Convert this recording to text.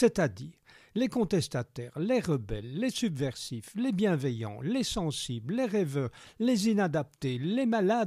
c'est-à-dire les contestataires, les rebelles, les subversifs, les bienveillants, les sensibles, les rêveurs, les inadaptés, les malades